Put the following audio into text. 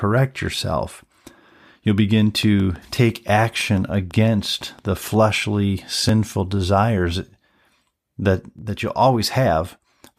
correct yourself You'll begin to take action against the fleshly, sinful desires that, that you always have,